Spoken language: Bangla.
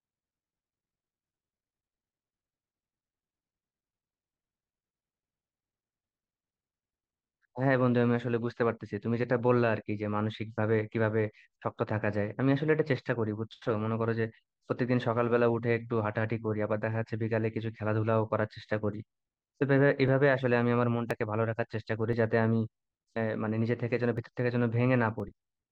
হ্যাঁ বন্ধু আমি আসলে বুঝতে পারতেছি তুমি যেটা বললা আর কি যে মানসিক ভাবে কিভাবে শক্ত থাকা যায় আমি আসলে এটা চেষ্টা করি বুঝছো মনে করো যে প্রত্যেকদিন সকালবেলা উঠে একটু হাঁটাহাঁটি করি আবার দেখা যাচ্ছে বিকালে কিছু খেলাধুলাও করার চেষ্টা করি তো এভাবে এভাবে আসলে আমি আমার মনটাকে ভালো রাখার চেষ্টা করি যাতে আমি আহ, মানে নিজে থেকে যেন ভিতর থেকে যেন ভেঙে না পড়ি